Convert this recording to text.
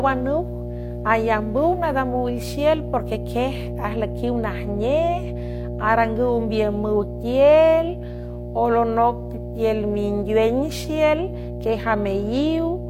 anuj ayambüw nadam üwilxiel porque quiej ajlüquiw najnej arangüw mbiemüw tiel o lonoc tiül mingwenxiel quiejamelyíw